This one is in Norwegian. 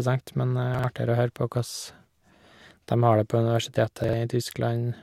interessant, men artigere å høre på koss dem har det på universitetet i Tyskland.